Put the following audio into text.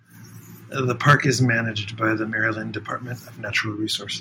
The park is managed by the Maryland Department of Natural Resources.